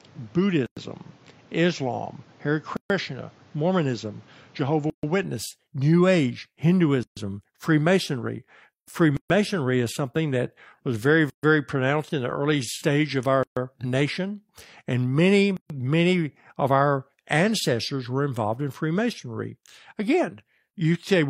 Buddhism, Islam, Hare Krishna, Mormonism, Jehovah Witness, New Age, Hinduism, Freemasonry, Freemasonry is something that was very, very pronounced in the early stage of our nation, and many, many of our ancestors were involved in Freemasonry. Again, you say,